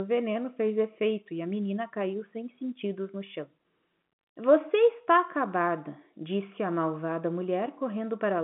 o veneno fez efeito e a menina caiu sem sentidos no chão. Você está acabada, disse a malvada mulher, correndo para